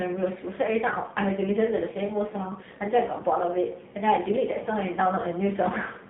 memory was so sad every time I I have to listen to the same old song until I got bored up with and then I deleted the song and downloaded a new song